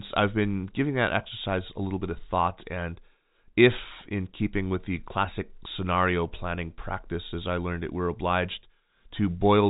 I've been giving that exercise a little bit of thought and if, in keeping with the classic scenario planning practice, as I learned it, we're obliged to boil